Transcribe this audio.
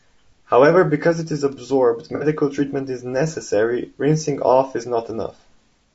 However, because it is absorbed, medical treatment is necessary; rinsing off is not enough.